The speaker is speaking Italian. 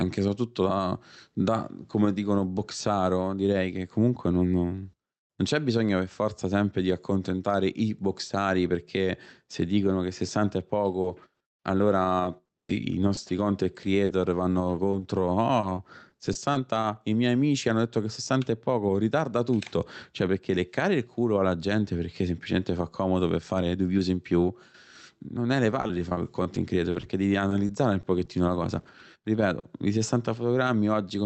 anche soprattutto da, da come dicono Boxaro, direi che comunque non, non, c'è bisogno per forza sempre di accontentare i boxari perché se dicono che 60 è poco, allora sì, i nostri content creator vanno contro, oh, 60, i miei amici hanno detto che 60 è poco, ritarda tutto, cioè perché leccare il culo alla gente perché semplicemente fa comodo per fare due views in più, non è le palle di fare il conto in credito perché devi analizzare un pochettino la cosa. Ripeto, i 60 fotogrammi oggi